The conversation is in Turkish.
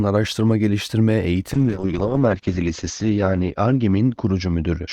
araştırma geliştirme, eğitim Eğitim ve Uygulama Merkezi Lisesi yani ARGEM'in kurucu müdürü.